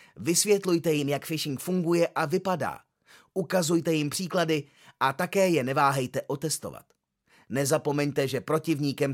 Vysvětlujte jim, jak phishing funguje a vypadá. Ukazujte jim příklady a také je neváhejte otestovat. Nezapomeňte, že protivníkem